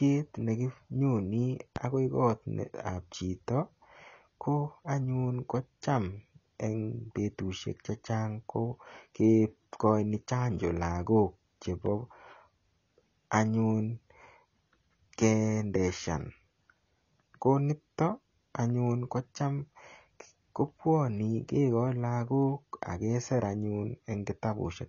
neginyoni agoi kotab chito ko anyun kocham eng betutusiek che chang ko kekoini chancho lagok chebo anyun keendeshan. Konito anyun kocham kegoin lagok ak kesir anyun anyun eng kitabusiek